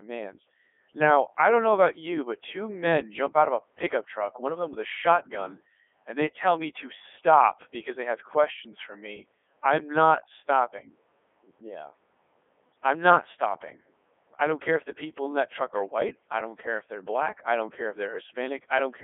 commands. Now, I don't know about you, but two men jump out of a pickup truck, one of them with a shotgun, and they tell me to stop because they have questions for me. I'm not stopping. Yeah. I'm not stopping. I don't care if the people in that truck are white. I don't care if they're black. I don't care if they're Hispanic. I don't